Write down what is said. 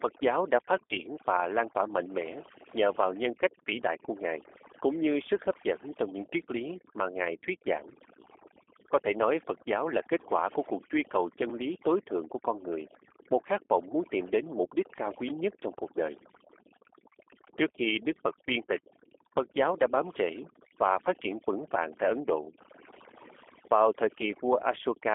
Phật giáo đã phát triển và lan tỏa mạnh mẽ nhờ vào nhân cách vĩ đại của Ngài, cũng như sức hấp dẫn trong những triết lý mà Ngài thuyết giảng. Có thể nói Phật giáo là kết quả của cuộc truy cầu chân lý tối thượng của con người, một khát vọng muốn tìm đến mục đích cao quý nhất trong cuộc đời. Trước khi Đức Phật viên tịch, Phật giáo đã bám rễ và phát triển vững vàng tại Ấn Độ. Vào thời kỳ vua Ashoka,